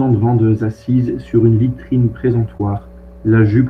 vendeuse assise sur une vitrine-présentoir, la jupe